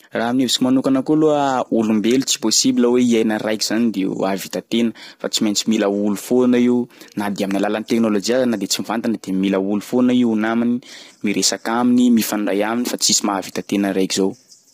Raha amin'ny hevitriko manokana koa aloha, olombelo tsy possible hoe iaina raiky zany de ho ahavita tena fa tsy maintsy mila olo foana io na de amin'ny alalan'ny teknôlôjia ary na de tsy mivantana de mila olo foana i ho namany miresaka aminy, mifandray aminy fa tsisy mahavita tena raiky zao.